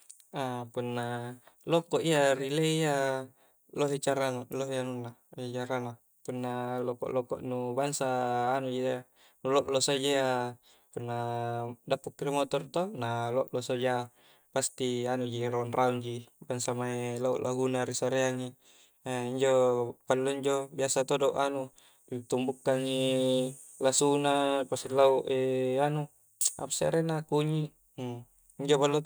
A punna lokok ia ri ilei ia lohe cara na lohe anunna carana punna lokok-lokok nu bangsa anuja ia, nu lokloso ji ia, punna dappokki ri motoro toh na lokloso ja pasti anuji raung-raung ji bangsa mae lahu'-lahuna risareang i injo ballo injo, biasa todo anu, ritumbukkang i lasuna ripasilauk anu, apassek arenna, kunyi' injo ballo